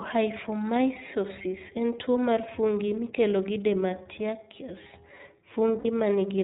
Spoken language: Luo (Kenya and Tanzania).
Phaeohyphomycosis en tuwo mar fungi mikelo gi dematiaceous (fungi ma nigi